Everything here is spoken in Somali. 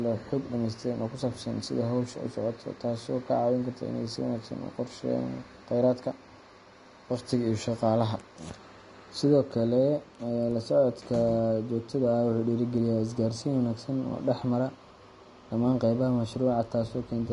helo xog dhameystiran oo ku saabsan sida hawsha u socoto, taasoo ka caawin karta inay si wanaagsan u qorsheeyaan kheyraadka, waqtiga, iyo shaqaalaha. Sidoo kale, la socodka joogtada ah wuxuu dhiirrigeliyaa isgaarsiin wanaagsan oo dhex mara dhammaan qaybaha mashruuca, taasoo keenta